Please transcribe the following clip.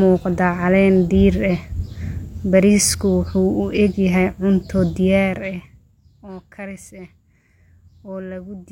muuqda caleen diir. Bariisku wuxuu u eeg yahay cunto diyaar ah oo kharis ah oo lagu